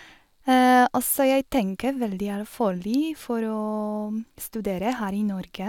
Og så jeg tenker veldig alvorlig for å studere her i Norge.